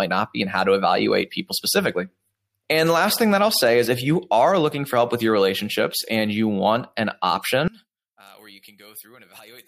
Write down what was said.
might not be and how to evaluate people specifically and last thing that i'll say is if you are looking for help with your relationships and you want an option uh, where you can go through and evaluate